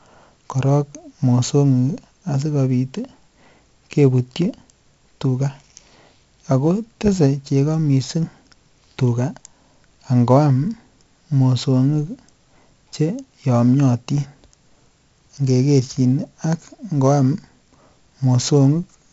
korok mosong'ik asikobit ih kebutyi tuga Ako tese Cheka missing tuga ngoam mosong'ik cheamotin ingekerchin ak ingoam mosong'ik